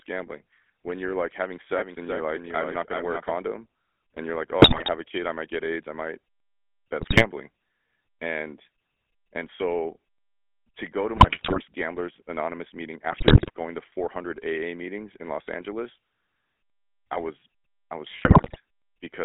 gambling. When you're like having sex and you're like, I'm not gonna wear a condom, and you're like, oh, I might have a kid, I might get AIDS, I might. That's gambling, and and so to go to my first Gamblers Anonymous meeting after going to 400 AA meetings in Los Angeles, I was I was shocked